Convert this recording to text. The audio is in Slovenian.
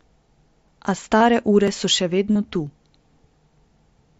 A stare ure so še vedno tu.